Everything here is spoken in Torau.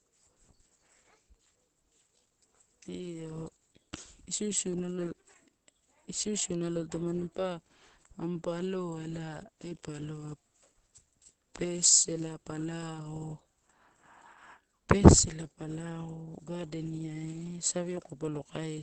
io isuisu nalo tamanipa ampa aloa ela epa aloa, pes ela pa lao gadeniai awioko pa lo